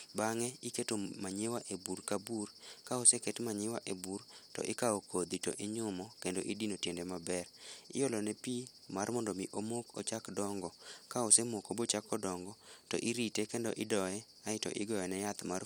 Bange tiketo manyiwa e bur ka bur, Ka oseket manyiwa e bur to ikao kodhi to inyumo kendo idino tiende maber. Iolone pii mar mondo omok ochak dongo. Ka osemoko ma ochako dongo to irite aito idoye kairto igone yath mar